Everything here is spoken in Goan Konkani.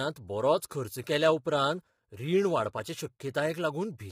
बरोच खर्च केल्या उपरांत रिण वाडपाचे शक्यतायेक लागून